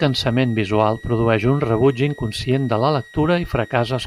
cansament visual produeix un rebuig inconscient de la lectura i fracàs